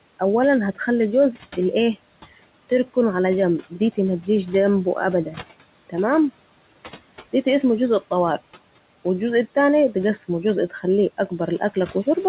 أولا هتخلي جزء للأيه تركنه على جنب ديتي متجيش جنبه أبدا تمام ، ديتي اسمه جزء الطوارئ ...و الجزء التاني تقسمه جزء تخليه أكبر لأكلك و شربك